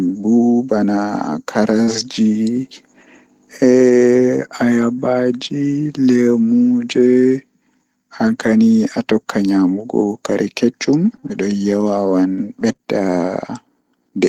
rewɓe e waɗude